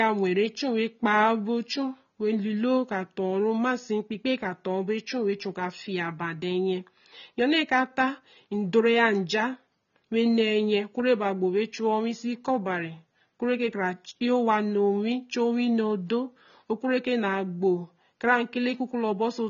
nnwɛre cbu nwii mklaa bo chu we biloo katɔru maasi nwi mkpikpee ka tɔbe chu we chu ka fia ba dɛ nnyɛ yɔni kata. mdorɛa nja wenɛɛ nnyɛ oku rɛ baa gbo be chuɛ onwi. chu onwi nɛɛ odo. oku rɛnaa gbo kara nkelo kukula ɔbɔ